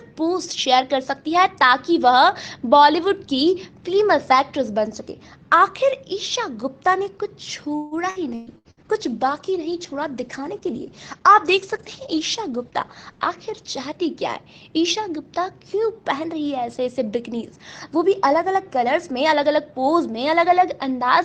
post share कर सकती है ताकि वह बॉलीवुड की फेमस एक्ट्रेस बन सके आखिर ईशा गुप्ता ने कुछ छोड़ा ही नहीं कुछ बाकी नहीं छोड़ा दिखाने के लिए आप देख सकते हैं ईशा गुप्ता आखिर चाहती क्या है ईशा गुप्ता क्यों पहन रही है ऐसे ऐसे बिकनीज वो भी अलग अलग कलर्स में अलग अलग पोज में अलग अलग अंदाज